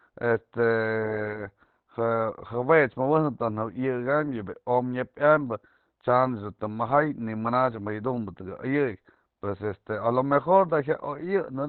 este jue ech mabëjnëp njawë yayëka'am yë bi'i o'omÿ nep yambë tyanëch dun të maja'ay nymana mëjk yë dumbë tënkë ayë'ëk, pues este a lo mejor da jya oyayëjnë